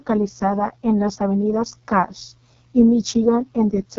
localizada en las avenidas Cass y Míchigan en Detroit,